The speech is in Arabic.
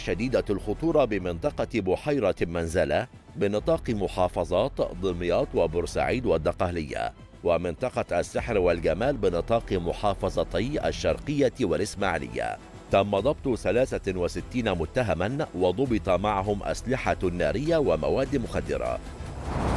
شديدة الخطورة بمنطقة بحيرة منزلة بنطاق محافظات دمياط وبورسعيد والدقهلية ومنطقة السحر والجمال بنطاق محافظتي الشرقية والإسماعيلية تم ضبط 63 متهما وضبط معهم أسلحة نارية ومواد مخدرة